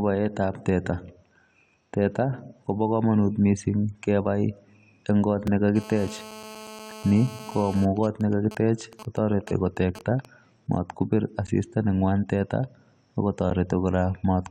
baet ab teta ,teta kobaa kamanuut missing kebai en koot ne kakiteech ni ko amuun koot nekakiteech ko taretii kotektai maat kibiir asista ne ngwaan teta ako taretii kora mat